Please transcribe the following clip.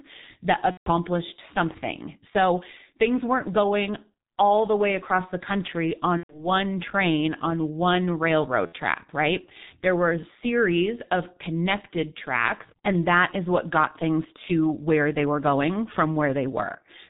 that accomplished something. So things weren't going all the way across the country on one train on one railroad track, right? There were a series of connected tracks, and that is what got things to where they were going from where they were.